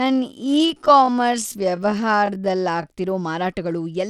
ನನ್ ಇ-ಕಾಮರ್ಸ್ ವ್ಯವಹಾರದಲ್ಲಾಗ್ತಿರೋ ಮಾರಾಟಗಳು